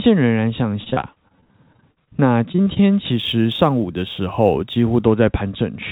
线仍然向下。那今天其实上午的时候几乎都在盘整